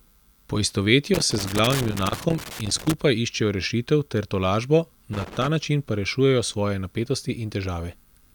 Poistovetijo se z glavnim junakom in skupaj iščejo rešitev ter tolažbo, na ta način pa rešujejo svoje napetosti in težave.